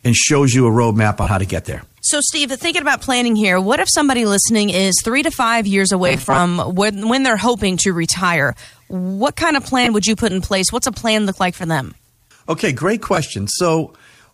and shows you a roadmap on how to get there. So, Steve, thinking about planning here, what if somebody listening is three to five years away from when, when they're hoping to retire? What kind of plan would you put in place? What's a plan look like for them? Okay, great question. So,